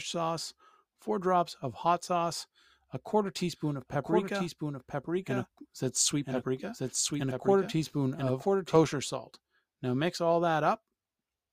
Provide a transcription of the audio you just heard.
sauce, four drops of hot sauce, a quarter teaspoon of paprika, and a, that's sweet paprika, and a quarter teaspoon of kosher salt. Now mix all that up,